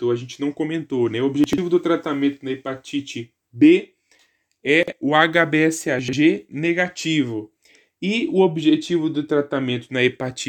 a gente não comentou, né? O objetivo do tratamento na hepatite B é o HBsAg negativo. E o objetivo do tratamento na hepatite